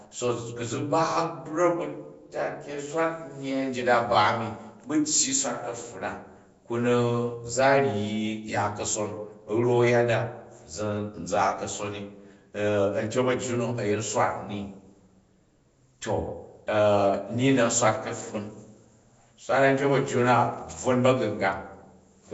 So ku̱ zi bra̱k bu tukai swat nnyyai nji a ba mi, u bu tyyi u swat ka̱pfun na, ku ni za ryi ya kason rau ya da zi n za ka̱son ni. Antyok bajju na a yin swat ni? To ni na̱ n swat ka̱pfun? Swat antyok bajju na bvwon ba̱gu̱ngan bu